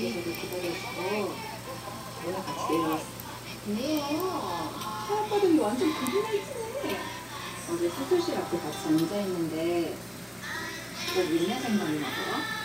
기다렸고 내가 같이 내려왔어. 뭐야? 사업가들이 완전 그분이지. 어제 수술실 앞에 같이 앉아있는데 그걸 옛날 생각이 나더라?